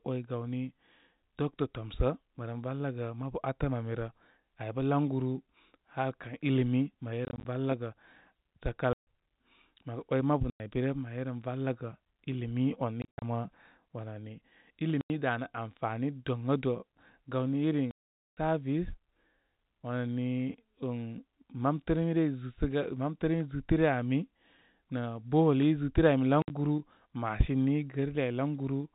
‘way gaw ni, doctor tomsə, mə ren valə gə mabu atəm ami rə. Ay bə laŋguru harkan ilimi mə rey ren valəgə. Rəkal mə kə ‘way mabu nay bay ryə mə rey ren valəgə. Ilimi on i kaməwan ani. Ilimi ridanə amfani doŋado. Gawni iri service, wani nih mamtər irey zɨsəgə, mamtər izɨtere ami nə bore hole li i zɨtere ami laŋguru, machine ni i gərili ay laŋguru.